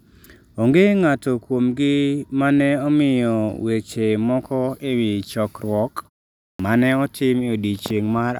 Onge ng’ato kuomgi ma ne omiyo weche moko e wi chokruok ma ne otim e odiechieng’ mar